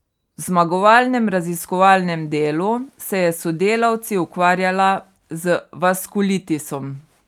V zmagovalnem raziskovalnem delu se je s sodelavci ukvarjala z vaskulitisom.